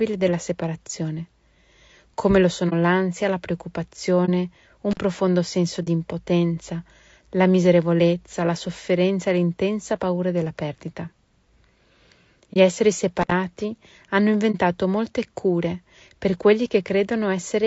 della separazione, come lo sono l'ansia, la preoccupazione, un profondo senso di impotenza, la miserevolezza, la sofferenza e l'intensa paura della perdita. Gli esseri separati hanno inventato molte cure per quelli che credono essere